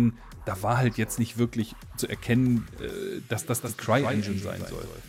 Da war halt jetzt nicht wirklich zu erkennen, äh, dass das die Cry-Engine sein soll.